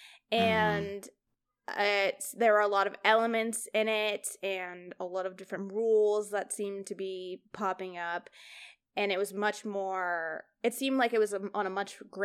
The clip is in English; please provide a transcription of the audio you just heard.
Mm-hmm. And it's there are a lot of elements in it and a lot of different rules that seem to be popping up and it was much more it seemed like it was on a much